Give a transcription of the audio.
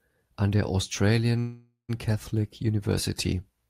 an der Australian Catholic University.